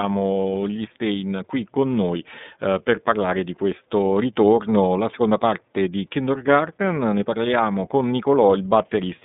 ritroviamo gli Stein qui con noi eh, per parlare di questo ritorno, la seconda parte di Kindergarten, ne parliamo con Nicolò, il batterista